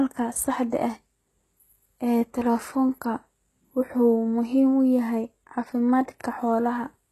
saxda ah ee tallaalku waxa uu muhiim u yahay caafimaadka xoolaha.